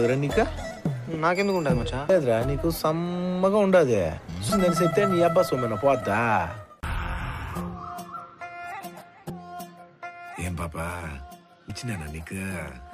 కదరా నీకా నాకెందుకు ఉండదు మచ్చా లేదురా నీకు సమ్మగా ఉండదు చూసిందని చెప్తే నీ అబ్బా సొమ్మెన పోద్దా ఏం పాపా నచ్చినానా నీకు